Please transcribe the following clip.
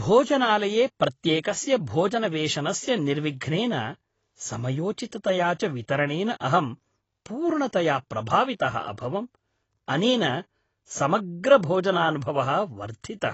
भोजनालये प्रत्येकस्य भोजनवेषनस्य निर्विघ्नेन, समयोचिततया च वितरणेन अहं पूर्णतया प्रभावितः अभवम्। अनेन समग्रभोजनानुभवः वर्धितः।